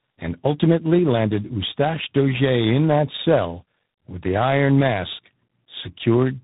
and ultimately landed Eustache Dauger in that cell with the iron mask secured